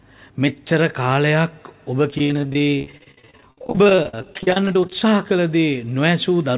මෙච්චර කාලයක් ඔබ කියන දේ ඔබ කියන්නට උත්සාහ කළදේ නොඇසූ